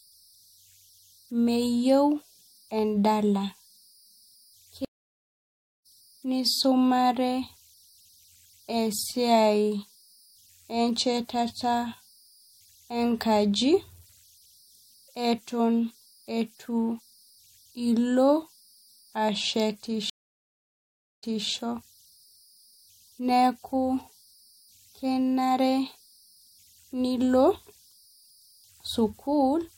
meyieu endala nisumare esiai enchetata enkaji eton itu ilo ashetisho neaky kenare nilo sukul